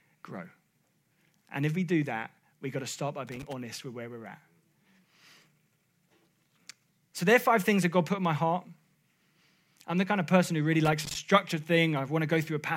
grow. And if we do that, we've got to start by being honest with where we're at. So there are five things that God put in my heart. I'm the kind of person who really likes a structured thing. I want to go through a